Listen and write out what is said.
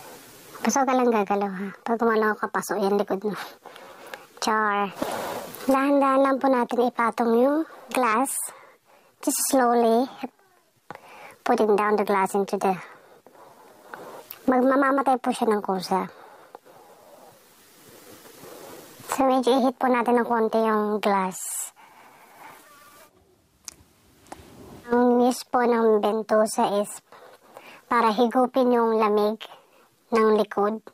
Paso ka lang gagalaw ha. Pag gumalaw ka, paso yan likod mo. Char. Dahan-dahan lang po natin ipatong yung glass. Just slowly putting down the glass into the... Magmamamatay po siya ng kusa. So medyo i-heat po natin ng konti yung glass. Ang use po ng bentusa is para higupin yung lamig ng likod.